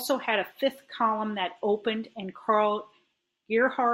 had a fifth column that opened and Karl Gerhard